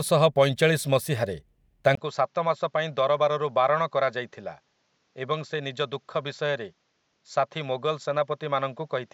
ପଇଁଚାଳିଶ ମସିହାରେ, ତାଙ୍କୁ ସାତ ମାସ ପାଇଁ ଦରବାରରୁ ବାରଣ କରାଯାଇଥିଲା, ଏବଂ ସେ ନିଜ ଦୁଃଖ ବିଷୟରେ ସାଥୀ ମୋଗଲ ସେନାପତି ମାନଙ୍କୁ କହିଥିଲେ